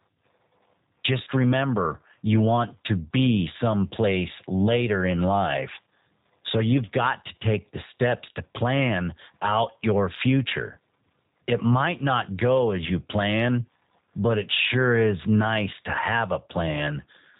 Just remember, you want to be someplace later in life. So you've got to take the steps to plan out your future. It might not go as you plan, but it sure is nice to have a plan.